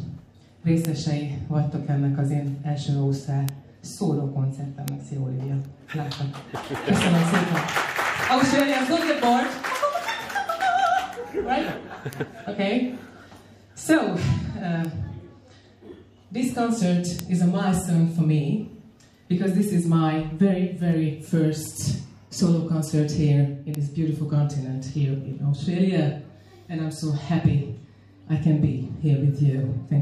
részesei vagytok ennek az én első Ausztrál szóló koncertemnek, Szia Olivia. Láttam. Köszönöm szépen. Australia, not the board. Right? Okay. So, uh, this concert is a milestone for me because this is my very, very first solo concert here in this beautiful continent here in Australia. And I'm so happy I can be here with you. Thank